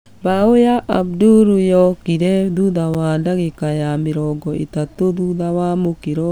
Bao ya abdul yokire thutha wa dagĩka ya mĩrongo ĩtatũ thutha wa mũkĩro